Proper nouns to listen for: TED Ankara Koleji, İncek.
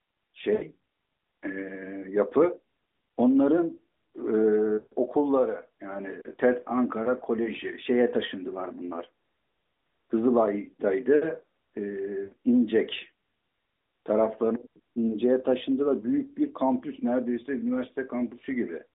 şey e, yapı. Onların e, okulları yani TED Ankara Koleji şeye taşındılar bunlar. Kızılay'daydı e, İncek. Taraflarını İnce'ye taşındılar. Büyük bir kampüs neredeyse üniversite kampüsü gibi.